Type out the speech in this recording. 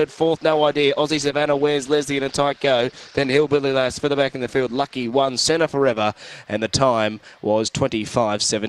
fourth, no idea. Aussie Savannah, wears Leslie in a tight go. Then Hillbilly Lass further back in the field. Lucky one, center Forever. And the time was 25.73.